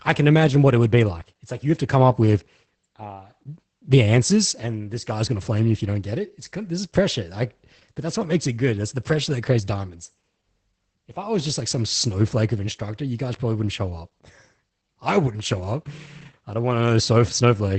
I can imagine what it would be like. It's like you have to come up with uh, the answers, and this guy's going to flame you if you don't get it. It's this is pressure. Like, but that's what makes it good. That's the pressure that creates diamonds. If I was just like some snowflake of instructor, you guys probably wouldn't show up. I wouldn't show up. I don't want another know snowflakes.